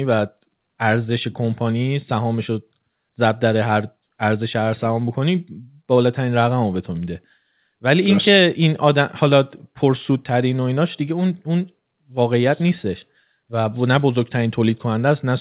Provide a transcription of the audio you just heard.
و ارزش کمپانی سهامش رو ضرب در هر ارزش هر سهام بکنی بالاترین رقم رو به میده ولی اینکه این آدم حالا ترین و ایناش دیگه اون اون واقعیت نیستش و نه بزرگترین تولید کننده است نه